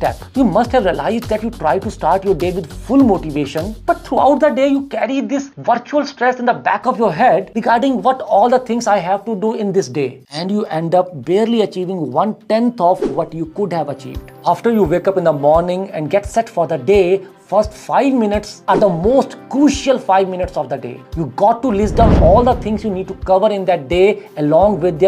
step. You must have realized that you try to start your day with full motivation, but throughout the day you carry this virtual stress in the back of your head regarding what all the things I have to do in this day. And you end up barely achieving one tenth of what you could have achieved. After you wake up in the morning and get set for the day, first 5 minutes are the most crucial 5 minutes of the day. You got to list down all the things you need to cover in that day along with their